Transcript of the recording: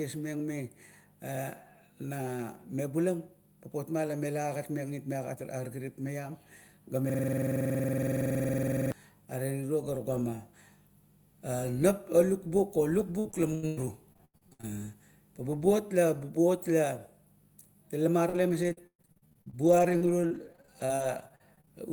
tiesmeng, me na mebulam, papot mala maialam agarip maiam ga Are tiro, ga tugama, a nap o lukbuk, o lukbuk la mumuru a. Pa bubuot la bubuot la tale marulo maset a buring uro